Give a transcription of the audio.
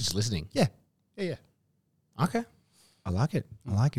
Just listening. Yeah. Yeah. yeah. Okay. I like it. I like